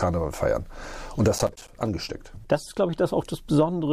Karneval feiern. Und das hat angesteckt. Das ist, glaube ich, das auch das Besondere